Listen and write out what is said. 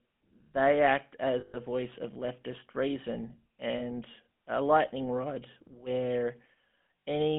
they act as a voice of leftist reason and a lightning rod where any